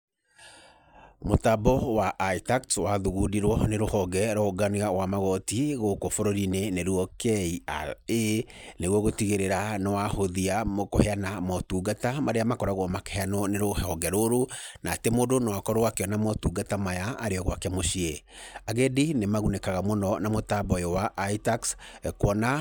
Mũtambo wa iTax wathugundirwo nĩ rũhonge rwa ũngania wa magoti gũkũ bũrũri-inĩ nĩruo KRA nĩguo gũtigĩrĩra nĩ rwahũthia motungata marĩa makoragwo makĩheanwo nĩ rũhonge rũrũ na atĩ mũndũ no akorwo akĩona motungata maya arĩ o gwake muciĩ. Agendi nĩmagunĩkaga mũno na mũtambo ũyũ wa iTax kuona